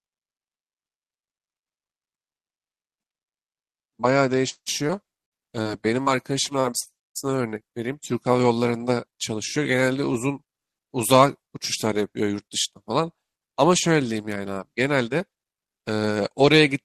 Bayağı değişiyor. E, benim arkadaşımın abisine örnek vereyim. Türk Hava Yolları'nda çalışıyor. Genelde uzun uzağa uçuşlar yapıyor yurt dışında falan. Ama şöyle diyeyim yani abi. Genelde e, oraya